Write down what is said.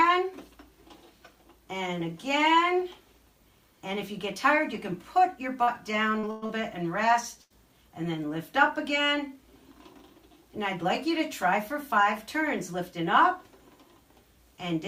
and again. And if you get tired, you can put your butt down a little bit and rest and then lift up again. And I'd like you to try for five turns, lifting up and